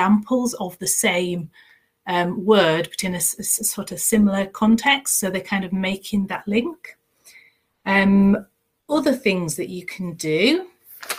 examples of the same um, word, but in a, a, sort of similar context. So they're kind of making that link. Um, other things that you can do,